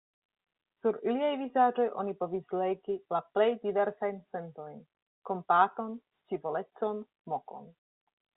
Sur iliaj vizaĝoj oni povis legi la plej diversajn sentojn: kompaton, scivolecon, mokon.